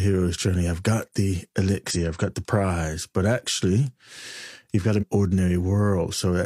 hero's journey. I've got the elixir, I've got the prize, but actually, you've got to ordinary world. So